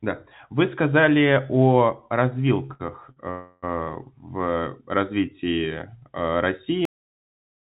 Да. Вы сказали о развилках э, в развитии э, России.